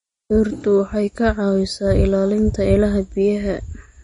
Dhirtu waxay ka caawisaa ilaalinta ilaha biyaha.